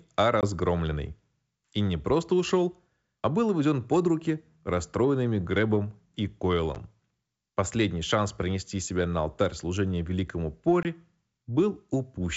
а разгромленный. И не просто ушел, а был уведен под руки расстроенными Грэбом и Койлом. Последний шанс принести себя на алтарь служения великому Пори был упущен.